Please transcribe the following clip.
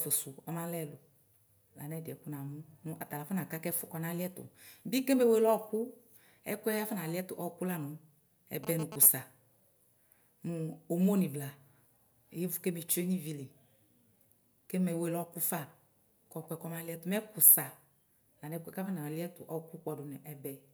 ʋkpafosʋ ɔmalɛ ɛlʋ lanʋ ɛdiɛkʋ namʋ. Atala afɔnaka kʋ ɛfʋ kɔnaliɛtʋ. Bɩ keme wele ɔkʋ, ɛkʋɛ afɔnaka kʋ ɔkʋ kɔnaliɛtʋ lanʋ ɛbɛ nʋ kʋsa. Mʋ omoni vla yevʋ kemetsue nʋ ivili keme wele ɔkʋ fa kɔ ɔkʋɛ kɔma liɛtʋ mɛ kʋsa lanʋ ɛkʋɛ akɔnaliɛtʋ ɔkʋ kpɔdʋ nʋ ɛbɛ